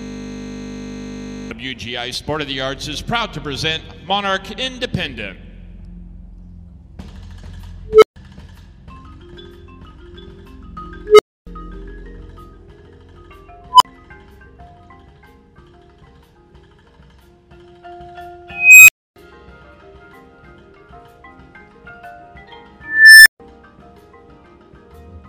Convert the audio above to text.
WGI Sport of the Arts is proud to present Monarch Independent.